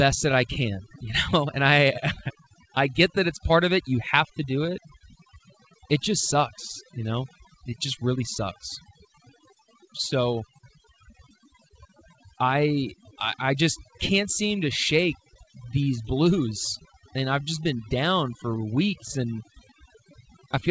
best that I can, you know? And I I get that it's part of it. You have to do it. It just sucks, you know? It just really sucks. So I I, I just can't seem to shake these blues and I've just been down for weeks and I feel